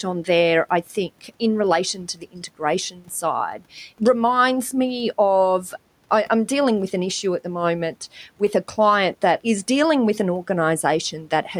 on there, I think, in relation to the integration side, reminds me of I, am dealing with an issue at the moment with a client that is dealing with an organization that